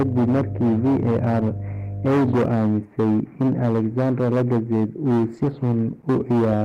kadib markii VAR ay go'aamisay in Alexandre Lacazette uu si xun u ciyaaray.